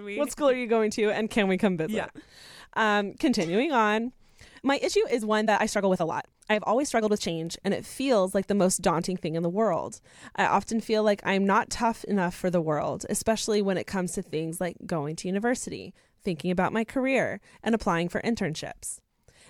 we? What school are you going to, and can we come visit? Yeah. Um, continuing on, my issue is one that I struggle with a lot. I have always struggled with change, and it feels like the most daunting thing in the world. I often feel like I'm not tough enough for the world, especially when it comes to things like going to university, thinking about my career, and applying for internships.